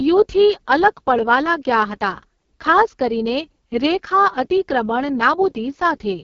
યુથી અલગ પડવા લાગ્યા હતા, ખાસ કરીને રેખા અતિક્રમણ નાબૂદી સાથે.